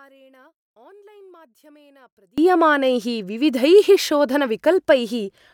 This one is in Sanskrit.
आन्लैन्-माध्यमेन प्रदीयमानैः विविधैः शोधनविकल्पैः